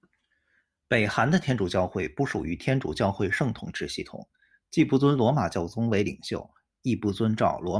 北韩的天主教会不属于天主教会圣统制系统，既不尊罗马教宗为领袖，亦不遵照罗